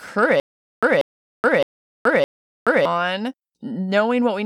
courage on, knowing what we